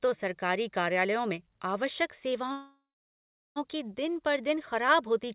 तो सरकारी कार्यालयों में आवश्यक सेवाओं की दिन पर दिन खराब होती